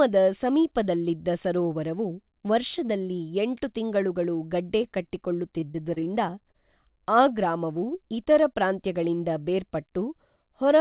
ಸಮೀಪದಲ್ಲಿದ್ದ ಸರೋವರವು ವರ್ಷದಲ್ಲಿ ಎಂಟು ತಿಂಗಳುಗಳು ಗಡ್ಡೆ ಕಟ್ಟಿ ಕೊಳ್ಳುತ್ತಿದ್ದುದರಿಂದ ಆ ಗ್ರಾಮವು ಇತರ ಪ್ರಾಂತ್ಯಗಳಿಂತ ಬೇರ್ಪಟ್ಟು ಹೊರ